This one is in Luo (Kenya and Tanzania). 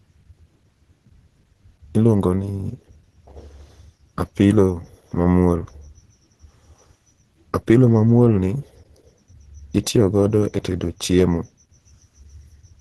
iluongo ni apilo mamwol. Apilo mamwol ni itio godo e tedo chiemo.